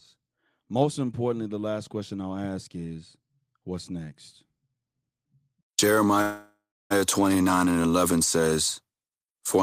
Most importantly, the last question I'll ask is what's next? Jeremiah 29 and 11 says, For